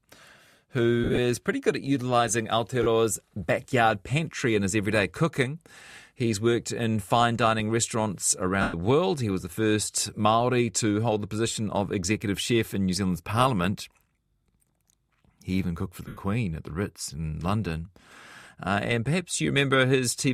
who is pretty good at utilising Aotearoa's backyard pantry in his everyday cooking. He's worked in fine dining restaurants around the world. He was the first Maori to hold the position of executive chef in New Zealand's parliament. He even cooked for the Queen at the Ritz in London. Uh, and perhaps you remember his TV